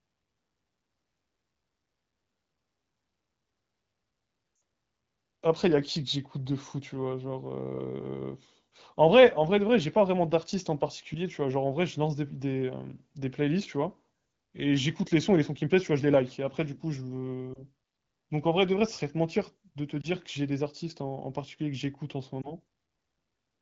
Après, il y a qui que j'écoute de fou, tu vois, genre... euh, En vrai, en vrai de vrai, j'ai pas vraiment d'artiste en particulier, tu vois, genre en vrai, je lance des, des, euh, des playlists, tu vois, et j'écoute les sons et les sons qui me plaisent, tu vois, je les like. Et après, du coup, je... veux- Donc en vrai de vrai, ce serait te mentir de te dire que j'ai des artistes en, en particulier que j'écoute en ce moment.